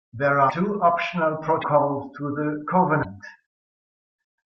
There are two Optional Protocols to the Covenant.